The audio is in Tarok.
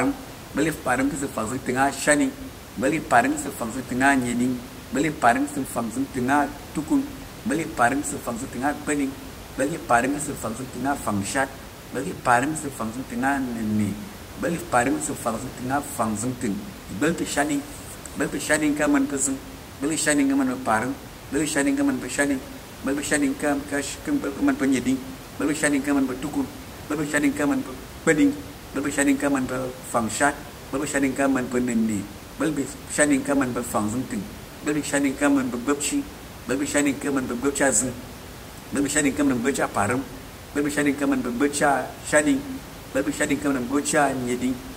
ìgba̱l pa̱ parəm ka̱ ìsəm afangzəngtəng shatɗing. ìgba̱l pa̱ parəm ka̱ ìsəm afangzəngtəng nəɗing. ìgba̱l pa̱ parəm ka̱ ìsəm afangzəngtəng atukun. ìgba̱l pa̱ parəm ka̱ ìsəm afangzəngtəng akpa̱ɗing. ìgba̱l pa̱ parəm ka̱ ìsəm afangzəngtəng afangshat. ìgba̱l pa̱ parəm ka̱ ìsəm afangzəngtəng anna̱nə. ìgba̱l pa̱ parəm ka̱ ìsəm afangzəngtəng afangzəngtəng. ìgba̱l pa̱ ìshatɗing. ìgba̱l pa̱ ìshatɗing ka̱ uzəng. ìgba̱l pa̱ ìshatɗing ka̱ uparəm. ìgba̱l pa̱ ìshatɗing ka̱ ushatɗing. ìgba̱l pa̱ ìshatɗing ka̱ nəɗing. ìgba̱l pa̱ ìshatɗing ka̱ utukun. ìgba̱l pa̱ ìshatɗing ka̱ ukpa̱ɗing. ìgba̱l pa̱ ìshatɗing ka̱ ufangshat. ìgba̱l pa̱ ìshatɗing ka̱ unənna̱. ìgba̱l pa̱ ìshatɗing ka̱ ufangzəngtəng. ìgba̱l pa̱ ìshatɗing ka̱ ugba̱pchi. ìgba̱l pa̱ ìshatɗing ka̱ ugba̱pchi azəng. ìgba̱l pa̱ ìshatɗing ka̱ ugba̱pchi aparəm. ìgba̱l pa̱ ìshatɗing ka̱ ugba̱pchi ashatɗing. ìgba̱l pa̱ ìshatɗing ka̱ ugba̱pchi anəɗing.